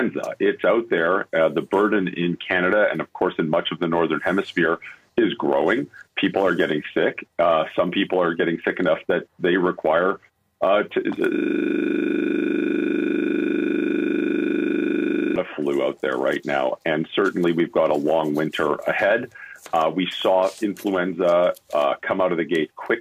It's out there. Uh, the burden in Canada and, of course, in much of the Northern Hemisphere is growing. People are getting sick. Uh, some people are getting sick enough that they require uh, to, to of flu out there right now, and certainly we've got a long winter ahead. Uh, we saw influenza uh, come out of the gate